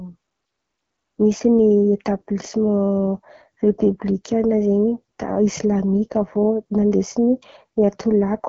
nisy ny etablisman repôblikanina zen̈y ta islamika aviô nandesin’i Iatolah